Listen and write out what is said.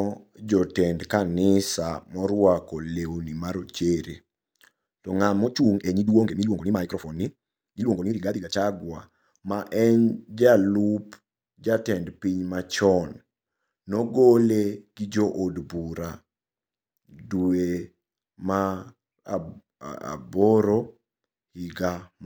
jotend kanisa moruako leuni marochere. To ng'ama ochung' e nyiduonge miluongi ni microphone ni iluongoni Rigathi Gachagua maen jalup jatend piny machon. Nogole gi jo od bura dwe ma aboro higa